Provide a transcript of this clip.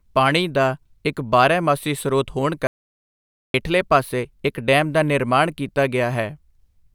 ਪਾਣੀ ਦਾ ਇੱਕ ਬਾਰਹਮਾਸੀ ਸਰੋਤ ਹੋਣ ਕਰਕੇ, ਹੇਠਲੇ ਪਾਸੇ ਇੱਕ ਡੈਮ ਦਾ ਨਿਰਮਾਣ ਕੀਤਾ ਗਿਆ ਹੈ।